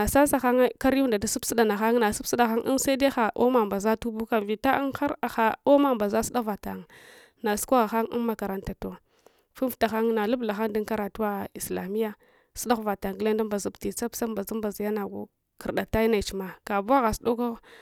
nassahanye karyunda dasup suda hanye naghan nasupsuda hang unsede ha’oma mbazalu bukam vita har agha oma mbaza sudaghuva tangnasukogha hang unmakaranta toh’ funfurta hanye lubla hang dunkaral uwa lslamiya sudaghuvs tang guleng da mbazupti tsap tsap mbazup mba zaya kurda laye nechma kabowa guasudoko